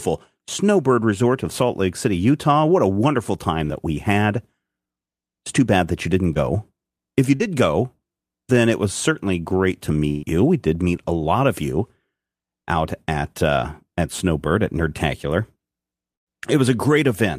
Snowbird Resort of Salt Lake City, Utah. What a wonderful time that we had. It's too bad that you didn't go. If you did go, then it was certainly great to meet you. We did meet a lot of you out at uh, at Snowbird at Nerdtacular. It was a great event,